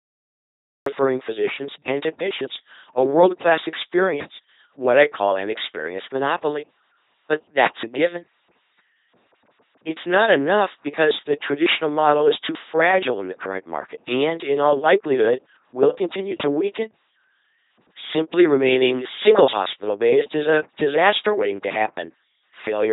hospital, referring physicians, and to patients a world-class experience, what I call an experience monopoly. But that's a given. It's not enough because the traditional model is too fragile in the current market and, in all likelihood, will continue to weaken. Simply remaining single hospital based is a disaster waiting to happen failure